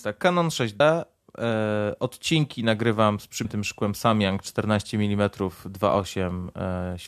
tak, Canon 6D, e, odcinki nagrywam z przypiętym szkłem Samyang 14 mm 2.8 e,